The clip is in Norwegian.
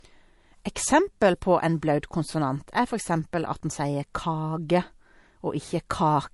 Eksempel på en blaut konsonant er for eksempel at en sier kage og ikke kake.